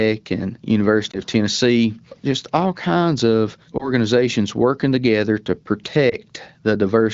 and University of Tennessee, just all kinds of organizations working together to protect the diversity